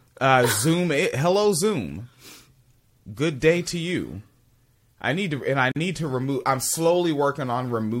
Uh, Zoom, it, hello Zoom. Good day to you. I need to, and I need to remove. I'm slowly working on